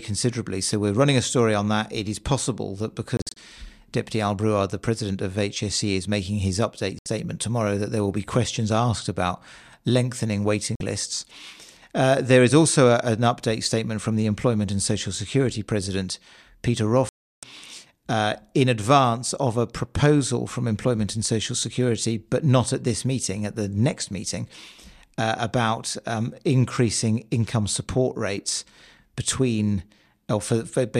considerably. So we're running a story on that. It is possible that because Deputy Al Brouard, the president of HSC, is making his update statement tomorrow, that there will be questions asked about lengthening waiting lists. Uh, there is also a, an update statement from the Employment and Social Security President, Peter Roffey, uh, in advance of a proposal from Employment and Social Security, but not at this meeting, at the next meeting, uh, about um, increasing income support rates between, or oh, for, for,